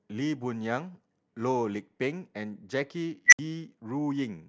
Lee Boon Yang Loh Lik Peng and Jackie Yi Ru Ying